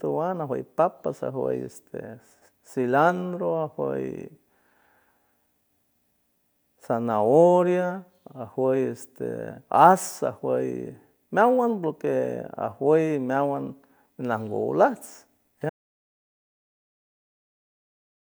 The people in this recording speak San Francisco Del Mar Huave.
toguana ajioe papas ajiow este cilantro ajiow zanahoria ajiow este pasas meaguant lute ajiow meaguant nango last nea